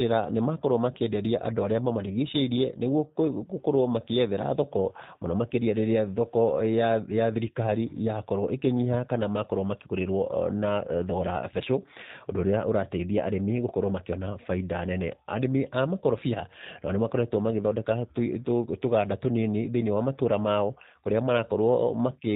nĩ makorwo makĩenderia andũ arĩa mamarigicĩirie, nĩguo gũkorwo makĩethera thoko. Mũno makĩria rĩrĩa thoko ya thirikari yakorwo ĩkĩnyiha, kana makorwo makĩgũrĩrwo na thogora mbecũ. Ũndũ ũrĩa ũrateithia arĩmi gũkorwo makĩona baida nene. Arĩmi a makorobia, nao nĩ makoretwo magĩthondeka tũganda tũnini thĩiniĩ wa matũũra mao, kũrĩa marakorwo